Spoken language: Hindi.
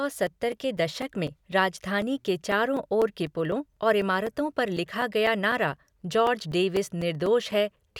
सत्तर के दशक में राजधानी के चारों ओर के पुलों और इमारतों पर लिखा गया नारा "जॉर्ज डेविस निर्दोष है